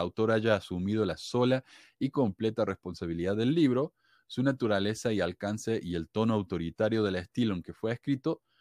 autor haya asumido la sola y completa responsabilidad del libro, su naturaleza y alcance y el tono autoritario del estilo en que fue escrito,